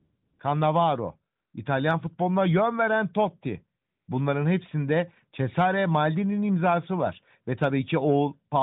Cannavaro, İtalyan futboluna yön veren Totti. Bunların hepsinde Cesare Maldini'nin imzası var ve tabii ki oğul